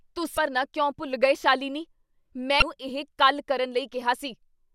ਤੁਸੀਂ ਭਰਨਾ ਕਿਉਂ ਭੁੱਲ ਗਏ, ਸ਼ਾਲਿਨੀ? ਮੈਂ ਇਹ ਕੱਲ੍ਹ ਕਰਨ ਲਈ ਕਿਹਾ ਸੀ।